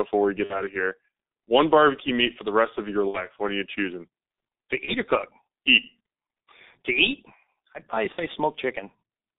before we get of here. One barbecue meat for the rest of your life. What are you choosing? To eat or cook? Eat. To eat, I'd probably say smoked chicken